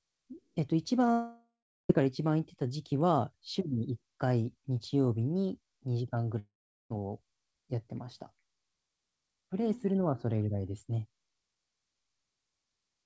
えっと、一番、から一番行ってた時期は、週に1回、日曜日に2時間ぐのをやってました。プレイするのはそれぐらいですね。